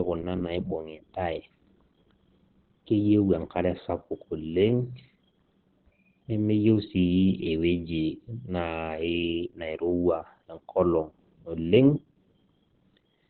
kuna naibungitae keyieu enkare sapuk oleng nemeyieu ewoji nai nairowua enkolong oleng